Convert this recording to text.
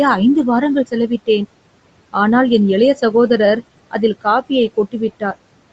5 வாரங்கள் செலவிட்டேன், ஆனால் என் இளைய சகோதரர் அதில் காபியைக் கொட்டிவிட்டார்.